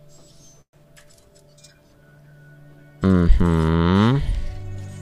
Mm